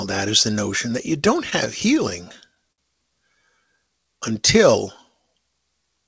that is the notion that you don't have healing until